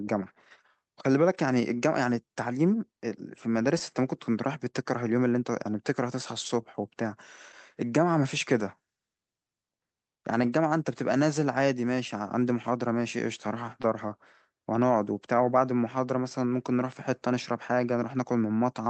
الجامعه خلي بالك يعني الجامعه يعني التعليم ال- في المدارس انت ممكن تكون رايح بتكره اليوم اللي انت يعني بتكره تصحى الصبح وبتاع الجامعه ما فيش كده يعني الجامعه انت بتبقى نازل عادي ماشي ع- عندي محاضره ماشي قشطه هروح احضرها وهنقعد وبتاع وبعد المحاضره مثلا ممكن نروح في حته نشرب حاجه نروح ناكل من مطعم